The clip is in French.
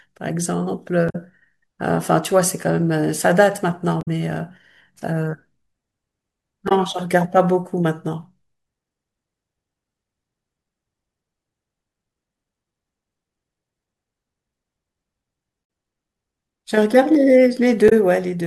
par exemple. euh, Euh, Enfin, tu vois, c'est quand même, euh, ça date maintenant, mais euh, euh, non, je regarde pas beaucoup maintenant. Je regarde les, les deux, ouais, les deux,